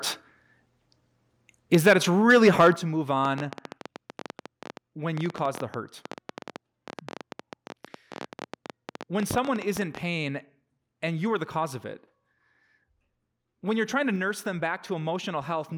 is that it's really hard to move on when you cause the hurt. When someone is in pain and you are the cause of it. When you're trying to nurse them back to emotional health,